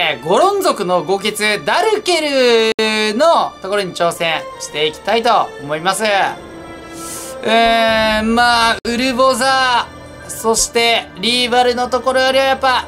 ね、ゴロン族の豪傑、ダルケルのところに挑戦していきたいと思います。えー、まあ、ウルボザー、そしてリーバルのところよりはやっぱ、